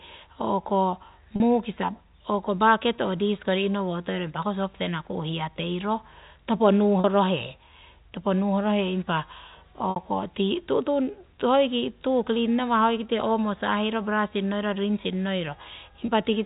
mukisa bucket or diskori ihrowa toiro softena kuuhiateiro topo ruhorohe impatii tuu klin nowah hoikite omo sahiro brushing noiro rinsing noiro impah tikite